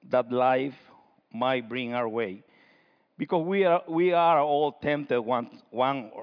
that life might bring our way. Because we are, we are all tempted one, one,